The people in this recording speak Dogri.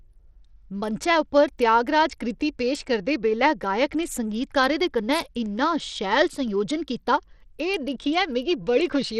मंचै उप्पर त्यागराज कृति पेश करदे बेल्लै गायक ने संगीतकारें दे कन्नै इन्ना शैल संयोजन कीता, एह् दिक्खियै मिगी बड़ी खुशी